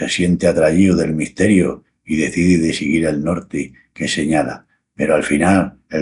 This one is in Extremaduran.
se sienti atrayíu del misteriu i decidi de siguil el norti que señala. Peru afinal el